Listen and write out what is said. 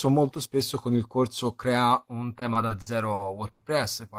molto spesso con il corso Crea un tema da zero WordPress, poi